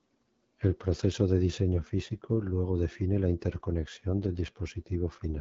El proceso de diseño físico luego define la interconexión del dispositivo final.